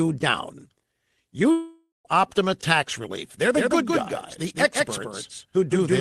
down. You Optima Tax Relief. They're the good guys, the experts who do this